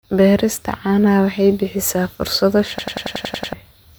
Beerista caanaha waxay bixisaa fursado shaqo